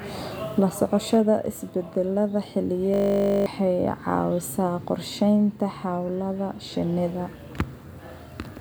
La socoshada isbeddellada xilliyeedka waxay caawisaa qorshaynta hawlaha shinnida.